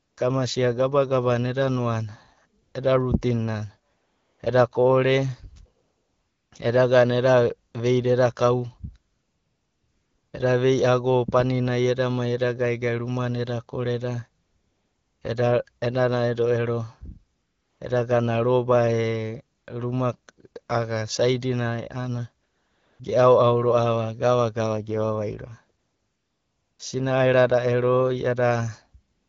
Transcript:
kamasia gebagabanai eda no'a a'ana eda rutin na eda ko'ore eda gana eda veida edakau eda vei'ago paninai eda mai, eda gaegae rumanai eda eda na'edo ero eda gana roba e ruma saidinai ge aoao ro'ava gevavaida ro'ava. Sina'aira ero iada.